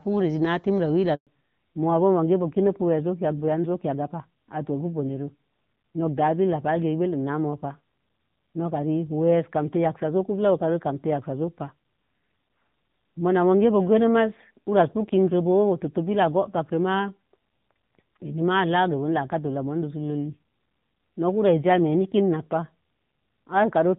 Adaku ure zi na tinrawila'a mo̱o̱ bo̱o̱ a puna pula'a joka yangupe le'a atorpu boonere nok da'a billək pa lil ke beldun na mo̱o̱ pa nok ka rekə weesə kamte ya sai joki pa. ula uwukare kamtei kam yaksa joki pa moo na mukə mo̱o̱ genə maiz urasi pi kire. bo̱o̱ hu bo̱o̱ toto bila ruleikə uwupakə ma enima nok la'ak bone yamon sulozi su'urlil nok ulra'azi a'me na kin yakpa. Awukare